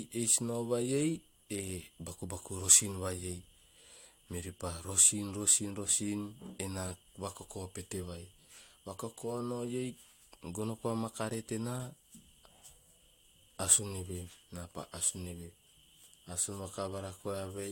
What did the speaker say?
eis nao vai ei e bakubaku rosin vai ei, meori pa rosin rosin rosin, ena vakakao pete vai ei. Vakakao nao ei ena gono koa makaree tena asun rapa teme a he eve napa asun eve. Asun a kabara koa